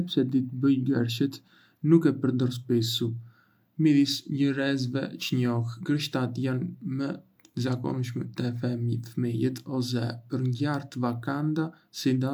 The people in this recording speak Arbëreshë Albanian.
pse di të bëj gërshet, nuk e përdor shpissu. Midis njerëzve që njoh, gërshetat janë më të zakonshme te fëmijët ose për ngjarje të veçanta si